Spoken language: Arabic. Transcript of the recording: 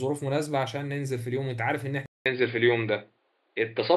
ظروف مناسبة عشان ننزل في اليوم وانت عارف ان احنا بننزل في اليوم ده التصرف